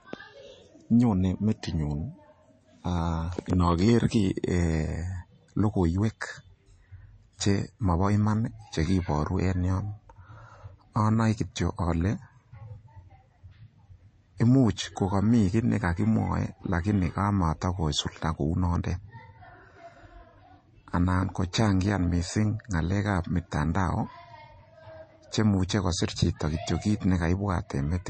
Nyone metinyun inoker kiy, logoiwek chemoboiman che kiboru en yon, onoe kityo ole imuch kogomi kiy ne kogimwoe lakini kamatakosulda kounotet, ananko changian mising ngalek ab mitandao che imuche kosir chito kityo kiiit ne kaibwat en metiit.